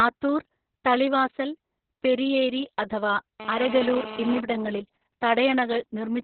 ആത്തൂർ, തളിവാസൽ, പെരിയേരി അഥവാ അരഗലൂർ എന്നിവിടങ്ങളിൽ തടയണകൾ